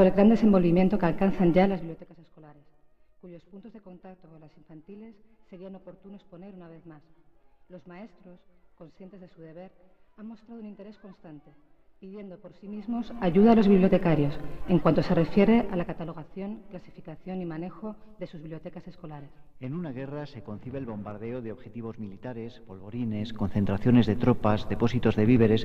el gran desenvolvimiento que alcanzan ya las bibliotecas escolares cuyos puntos de contacto con las infantiles serían oportunos poner una vez más. Los maestros, conscientes de su deber, han mostrado un interés constante, pidiendo por sí mismos ayuda a los bibliotecarios en cuanto se refiere a la catalogación, clasificación y manejo de sus bibliotecas escolares. En una guerra se concibe el bombardeo de objetivos militares, polvorines, concentraciones de tropas, depósitos de víveres,